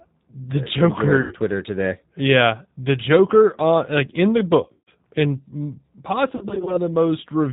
the uh, Joker Twitter today. Yeah, the Joker uh like in the books and possibly one of the most